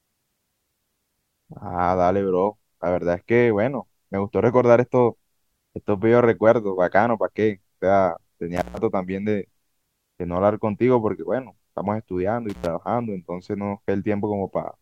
ah, dale, bro. La verdad es que, bueno, me gustó recordar estos, estos viejos recuerdos, bacano, ¿para qué? O sea, tenía rato también de, de no hablar contigo, porque, bueno, estamos estudiando trabajando, entonces no nos queda el tiempo como para